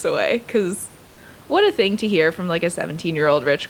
away because what a thing to hear from like a 17 year old rich